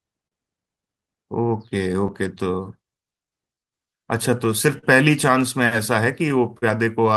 okay okay तो अच्छा तो सिर्फ पहली चांस में ऐसा है कि वो प्यादे को